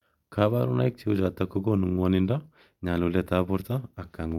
Kabarunaik che uchotok ko konu mwanindo ,Nyalulet ab borto ak